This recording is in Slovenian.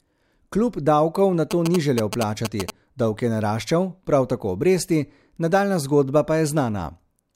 Klub davkov nato ni želel plačati, dolg je naraščal, prav tako obresti, nadaljnja zgodba pa je znana.